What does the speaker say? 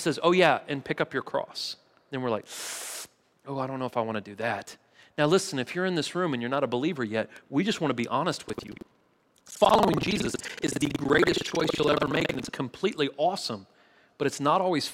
says, Oh, yeah, and pick up your cross. Then we're like, Oh, I don't know if I want to do that. Now, listen, if you're in this room and you're not a believer yet, we just want to be honest with you. Following Jesus is the greatest choice you'll ever make, and it's completely awesome. But it's not always